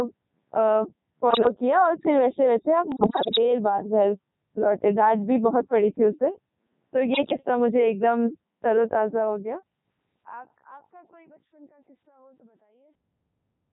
follow किया और फिर वैसे वैसे हम बहुत देर बाद घर लौटे डांट भी बहुत पड़ी थी उस दिन तो ये किस्सा मुझे एकदम तरोताजा हो गया आप आपका कोई बचपन का किस्सा हो तो बताइए